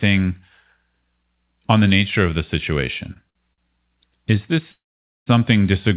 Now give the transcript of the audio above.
on the nature of the situation. Is this something